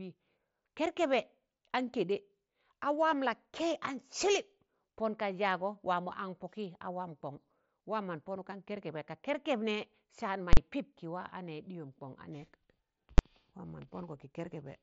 kẹrkẹbẹ an kẹḍẹ a waam la ke̱yị an sịlịp pọn kaz yaagọ waamọ an pọkịị a waam kọṇ a waam mọn pọnụk kan kẹrkẹbẹ ka kẹrbẹbẹ nẹẹ saan maị pịp kị waa dịyọm kọn a nẹẹ waan mọn pọngọ kị kẹrkẹbẹ